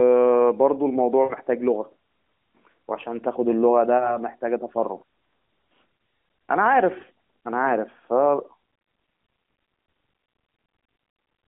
آه، برضو الموضوع محتاج لغة وعشان تاخد اللغة ده محتاجة تفرغ انا عارف انا عارف اه